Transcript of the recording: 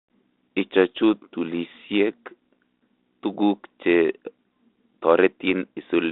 Ichochu tulisiek, tuguk chetoretin isulde